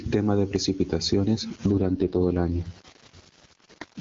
sistema de precipitaciones durante todo el año.